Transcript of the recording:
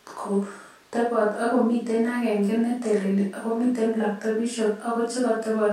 kotebot akomiten agenge neteleli. Akomiten laptopishek ako chekatebot